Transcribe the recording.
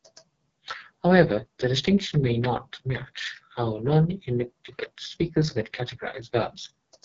However, the distinction may not match how non-Inuktitut speakers would categorise verbs.